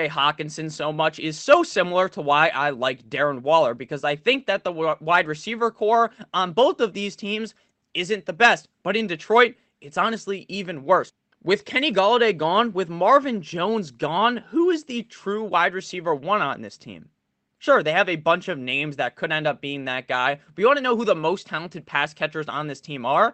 Hockenson so much is so similar to why I like Darren Waller because I think that the wide receiver core on both of these teams isn't the best, but in Detroit, it's honestly even worse. With Kenny Golladay gone, with Marvin Jones gone, who is the true wide receiver one on this team? Sure, they have a bunch of names that could end up being that guy, but you want to know who the most talented pass catchers on this team are?